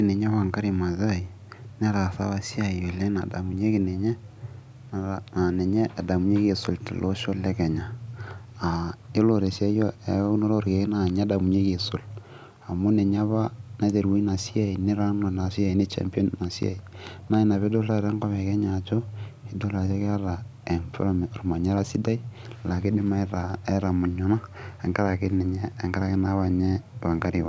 ninye Wangari maathai netaasa apa esiai oleng nadamunyieki ninye naa ninye edamunyieki aisul tolosho le kenya yiolo tesiai eunoto orkeek naa ninye edamunyieki aisul amu ninye apa naiterua ina siai ni run ina siai ni champion ina siai naa ina piidol taata enkop e kenya ajo idol ajo keeta ormanyara sidai laa kidim aitumunyano tenkarake naa ninye Wangari